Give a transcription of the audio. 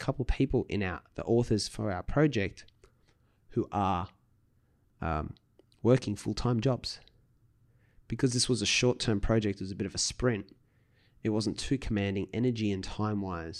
couple people in our the authors for our project who are um, working full time jobs, because this was a short term project, it was a bit of a sprint it wasn't too commanding energy and time wise